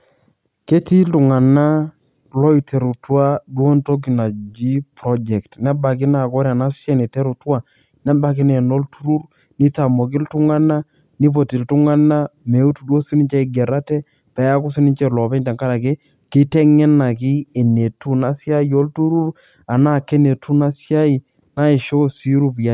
Ketii iltung'anak loiterutua duo entoki naji project nebaki naa kore ena siai naiterutua nebaki naa enolturur nitamoki iltung'anak, nipoti iltung'anak meetu duo sininje aiger ote peeku siinje loopeny tenkaraki kitengenaki enetiu ina siai olturur enaa kenetiu ina siai naisho sii iropiani